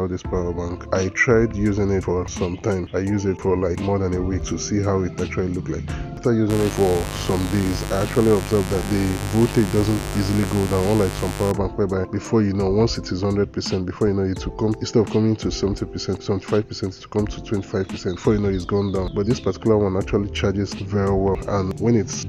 this power bank. I tried using it for some time. I used it for like more than a week to see how it actually looked like after using it for some days, I actually observed that the voltage doesn't easily go down, unlike some power bank whereby before you know, once it is 100%, before you know it will come, instead of coming to 70%, 75%, to come to 25%, before you know it's gone down. But this particular one actually charges very well, and when it's